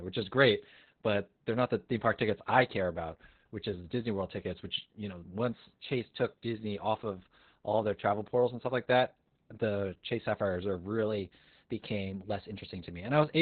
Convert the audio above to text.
which is great, but they're not the theme park tickets I care about, which is Disney World tickets, which, you know, once Chase took Disney off of all of their travel portals and stuff like that, the Chase Sapphire Reserve really became less interesting to me. And I was